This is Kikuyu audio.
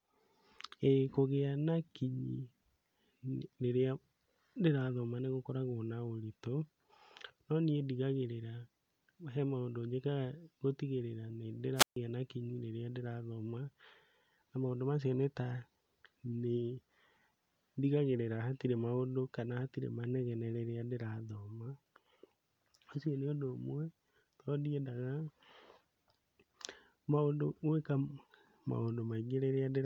Ĩĩ kũgĩa na kinyi rĩrĩa ndĩrathoma nĩgũkoragwo na ũritũ, no niĩ ndigagĩrĩra he maũndũ njĩkaga gũtigĩrĩra nĩndĩragĩa na kinyi rĩrĩa ndĩrathoma, na maũndũ macio nĩ ta nĩndigagĩrĩra hatirĩ maũndũ kana hatirĩ manegene rĩrĩa ndĩrathoma. Ũcio nĩ ũndũ ũmwe tondũ ndiendaga maũndũ gwĩka maũndũ maingĩ rĩrĩa